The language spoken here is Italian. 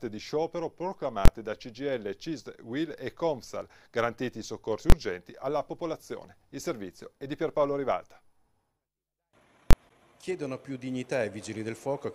di sciopero proclamate da CGL, CISD, WIL e COMSAL, garantiti i soccorsi urgenti alla popolazione. Il servizio è di Pierpaolo Rivalta chiedono più dignità ai vigili del fuoco